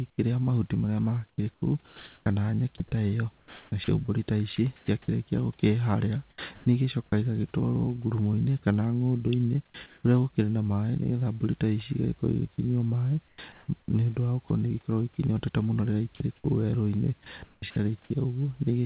ikĩrĩa mahuti marĩa makĩrĩ kũu kana nyeki ta ĩ yo. Nacio mbũri ta ici ciakĩrĩkia gũkĩharĩra nĩigĩcokaga ĩgagĩtwarwo ngũrũmo-inĩ kana ng'ondo-inĩ kũrĩa gũkĩrĩ na maaĩ nĩgetha mbũri ta ici igagĩkorwo ikĩnyua maaĩ nĩũndũ wa gũkorwo nĩigĩkoragwo ĩkĩnyota mũno rĩrĩa ikũu werũ-inĩ na ciarĩkĩa ũguo